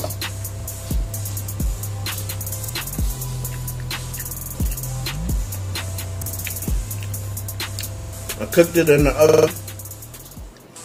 I cooked it in the oven.